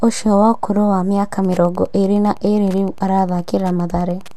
ũcio wa ũkũrũ wa mĩaka mĩrongo ĩrĩ na ĩrĩ rĩu arathakĩra Mathare